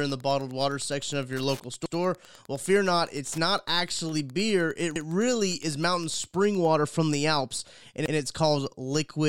in the bottled water section of your local store. Well, fear not, it's not actually beer. It really is mountain spring water from the Alps, and it's called Liquid